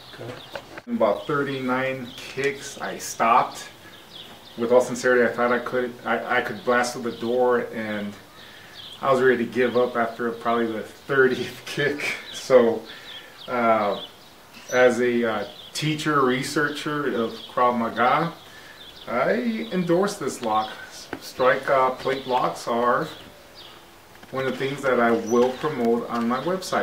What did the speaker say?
good. In about 39 kicks, I stopped. With all sincerity, I thought I could I, I could blast through the door, and I was ready to give up after probably the 30th kick. So, uh, as a uh, teacher researcher of Krav Maga, I endorse this lock. Strike uh, plate locks are one of the things that I will promote on my website.